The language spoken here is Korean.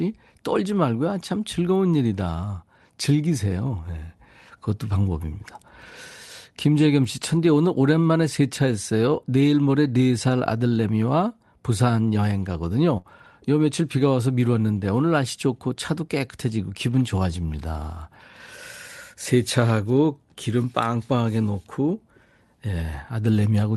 떨지 말고요. 참 즐거운 일이다. 즐기세요. 예. 그것도 방법입니다. 김재겸 씨, 천디 오늘 오랜만에 세차했어요. 내일 모레 4살 아들내미와 부산 여행 가거든요. 요 며칠 비가 와서 미뤘는데 오늘 날씨 좋고 차도 깨끗해지고 기분 좋아집니다. 세차하고 기름 빵빵하게 놓고 예, 아들내미하고